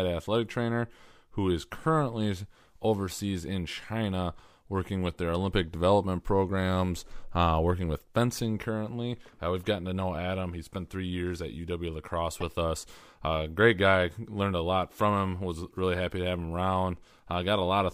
athletic trainer who is currently overseas in China working with their Olympic development programs, uh, working with fencing currently. Uh, we've gotten to know Adam. He spent three years at UW La Crosse with us. Uh, great guy. Learned a lot from him. Was really happy to have him around. Uh, got a lot of